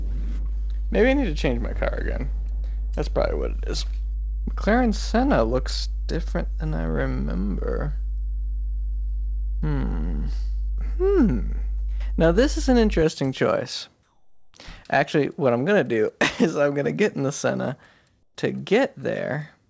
I need to change my car again. That's probably what it is. McLaren Senna looks different than I remember. Hmm. Hmm. Now, this is an interesting choice. Actually, what I'm going to do is I'm going to get in the Senna to get there.